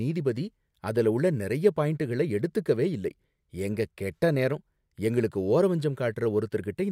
நீதிபதி அதில உள்ள நிறைய பாயின்ட்கள எடுத்துக்கவே இல்லை, எங்க கெட்ட நேரம், எங்களுக்கு ஓரவஞ்சகம் காட்டுற ஒருத்தர் கிட்ட